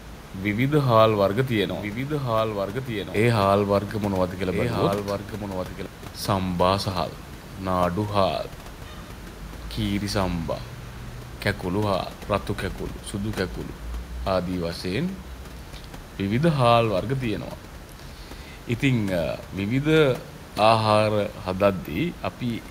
විවිධ හාල් වර්ග තියෙනවා. ඒ හාල් වර්ග මොනවද කියලා බැලුවොත් සම්බා සහ නාඩු හාල් නො කීරි සම්බා කැකුළු හාල් රතු කැකුළු සුදු කැකුළු ආදී වශයෙන් විවිධ හාල් වර්ග තියෙනවා. ඉතින් විවිධ ආහාර හදද්දි අපි